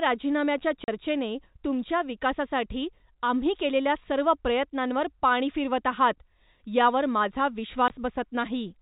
राजीनाम्याच्या चर्चेने तुमच्या विकासासाठी आम्ही केलेल्या सर्व प्रयत्नांवर पाणी फिरवत आहात, यावर माझा विश्वास बसत नाही.